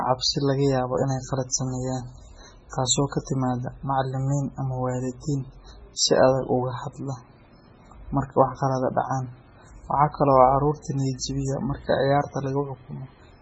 cabsi laga yaabo inay qalad sameeyaan, taasoo ka timaadda macallimiin ama waalidiin si adag uga hadla marka wax qalad ah dhacaan. Waxa kale oo caruurta niyad-jabiya marka ciyaarta lagu xukumo